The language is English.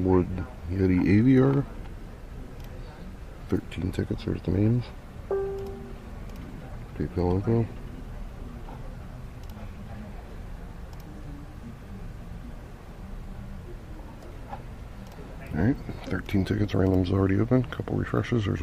board Yeti Aviar. 13 tickets, there's the names. PayPal logo. Alright, 13 tickets, random's already open. Couple refreshes, there's